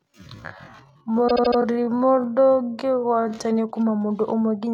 Mũrimũ ndũngĩgwatanio kũma mũndũ ũmwe ginya